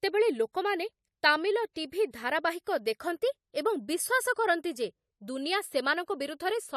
ଯେତେବେଳେ ଲୋକମାନେ ତାମିଲ ଟି.ଭି. ଧାରାବାହିକ ଦେଖନ୍ତି ଏବଂ ବିଶ୍ୱାସ କରନ୍ତି ଯେ ଦୁନିଆଁ ସେମାନଙ୍କ ବିରୁଦ୍ଧରେ